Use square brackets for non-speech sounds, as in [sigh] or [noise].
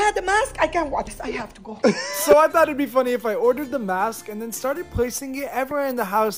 the mask. I can't watch this. I have to go. [laughs] so I thought it'd be funny if I ordered the mask and then started placing it everywhere in the house